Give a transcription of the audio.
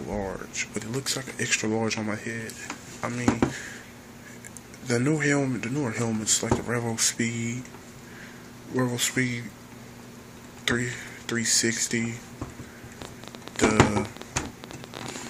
large, but it looks like an extra large on my head. I mean, the new helmet, the newer helmets like the Revo Speed, Revo Speed three three sixty, the